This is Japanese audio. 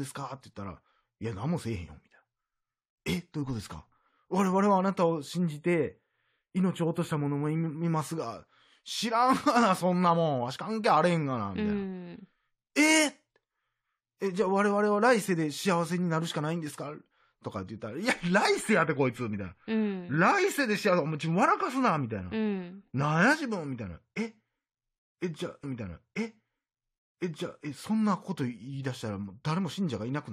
ですかって言ったらいや何もせえへんよみたいなえどういうことですか我々はあなたを信じて命を落としたものもいますが知らんがなそんなもんわし関係あれんがなみたいな、うん、ええじゃあ我々は来世で幸せになるしかないんですかとかって言ったら「いや来世やってこいつ」みたいな「うん、来世で幸せお前自分笑かすな」みたいな「うん、や自分」みたいな「ええじゃあえそんなこと言い出したらもう誰も信者がいなく